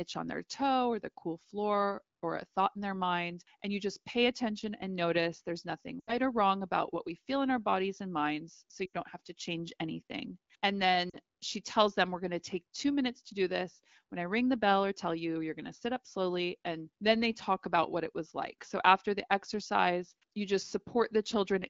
itch on their toe or the cool floor or a thought in their mind, and you just pay attention and notice there's nothing or wrong about what we feel in our bodies and minds, so don't have to change anything. And then she tells them, We're going to take two minutes to do this. When I ring the bell or tell you, you're going to sit up slowly. And then they talk about what it was like. So after the exercise, you just support the children